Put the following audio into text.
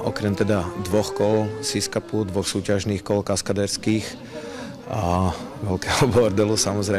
okrem teda dvoch kol SISKAPu, dvoch súťažných kol kaskaderských, a veľkého bordelu samozrejme,